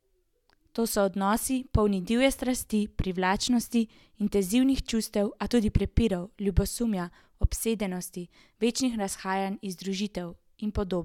To so odnosi, polni divje strasti, privlačnosti, intenzivnih čustev, a tudi prepirov, ljubosumja, obsedenosti, večnih razhajanj in združitev in podobno.